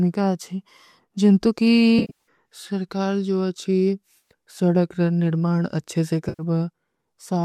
ଭୁମିକା ଅଚ୍ଛେ। ଜିନ୍ତୋ କି ସରକାର ଜୋ ଅଚ୍ଛେ ସଡକ ନର୍ମାନ ଅଚ୍ଛେ ସେ କରବା, ସାପ